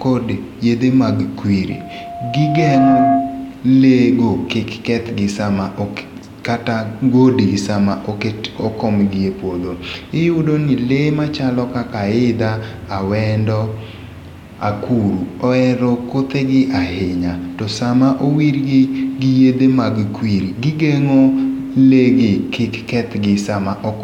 kod yedhe mag kwiri gigeng'o le go kik keth gi sa ma ok kata ngode sama oke okom gi e puodho. Iyudo ni le machalo kaka aidha, awendo, akuru oero kothe gi ahinya. To sama owir gi gi yedhe mag kwiri gigeng'o le gi kik keth gi sa ma